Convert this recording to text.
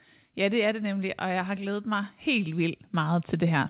Ja, det er det nemlig, og jeg har glædet mig helt vildt meget til det her.